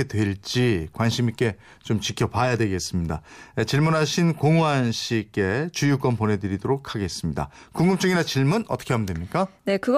될지 관심 있게 좀 지켜봐야 되겠습니다. 예, 질문하신 공우한 씨께 주유권 보내드리도록 하겠습니다. 궁금증이나 질문 어떻게 하면 됩니까? 네, 그건